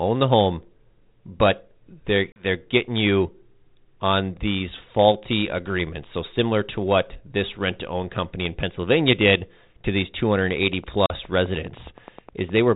own the home, but they're they're getting you on these faulty agreements. So similar to what this rent to own company in Pennsylvania did to these 280 plus residents is they were